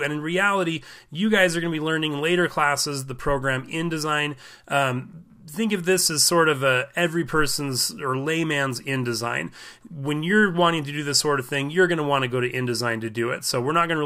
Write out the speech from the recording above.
And in reality, you guys are going to be learning later classes the program InDesign. Um, think of this as sort of a every person's or layman's InDesign. When you're wanting to do this sort of thing, you're going to want to go to InDesign to do it. So we're not going to